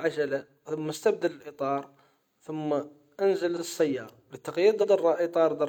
العجلة ثم استبدل الأطار ثم انزل السيارة لتقييدها